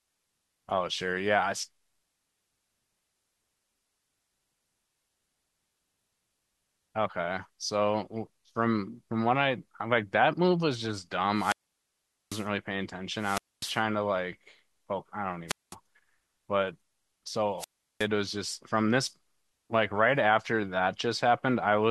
Oh, sure. Yeah. I s okay. So w- from from what I I'm like, that move was just dumb. really paying attention. trying to like poke. I don't even But so was just from this, like right after that just happened, I was